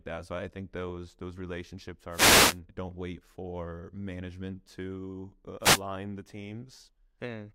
that. So I think those those relationships are important. Don't wait for management to uh, align the teams. Go